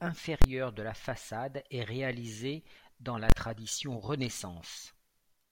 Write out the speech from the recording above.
inférieure de la façade est réalisée dans la tradition Renaissance.